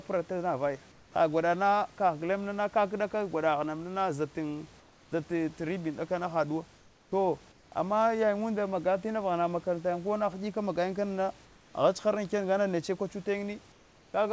prata navaya ha gwada na kaghun gulen kakdaka gwada gha namna zhantan zhata ribi dakana haguwa to ama noyin nda maga tina va makaranta yin kona hidik magayin aghachj har ankana nache kwachutayin kaga